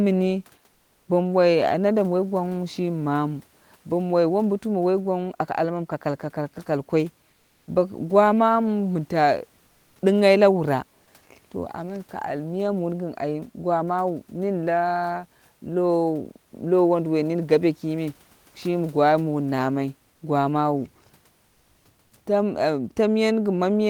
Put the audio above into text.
mini bom wai nanda mi wom gwangwu shimi mamu. Bom wai wom botuma woi gwangwu aka almamu kakal kakal kakal koi. Gwa mamu min ya ɗinghai la wura. To amma ka al mya mi wun gin ayim gwa mawu nin la lowonduwoi mini gabe kime shimi gwa min wun namai gwa mawu. Tamye gin mamyen